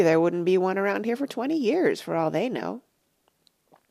there wouldn't be one around here for twenty years for all they know."